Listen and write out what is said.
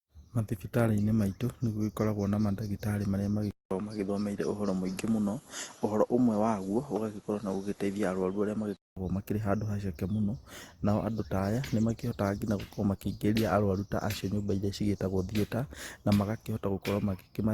Mathibitarĩ-inĩ maitũ, nĩ gũgĩkoragwo na madagĩtarĩ marĩa magĩkoragwo magĩthomeire ũhoro mwingĩ mũno. Ũhoro ũmwe waguo, ũgagikorwo na ũgĩteithia arũaru arĩa magĩkoragwo makĩrĩ handũ haceke mũno, nao andũ ta aya nĩ makĩhotaga ngina gũkorwo makĩingĩria arũaru ta acio nyũmba iria cigĩtagwo theater na magakĩhota gũkorwo magĩkĩmathĩnja